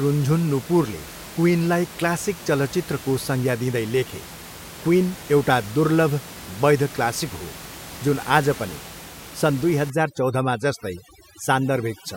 रुन्झुन नुपुरले क्विनलाई क्लासिक चलचित्रको संज्ञा दिँदै लेखे, क्विन एउटा दुर्लभ वैध क्लासिक हो, जुन आज पनि सन् दुई हजार चौधमा जस्तै सान्दर्भिक छ।